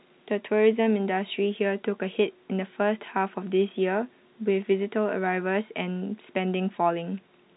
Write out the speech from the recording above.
the tourism industry here took A hit in the first half of this year with visitor arrivals and spending falling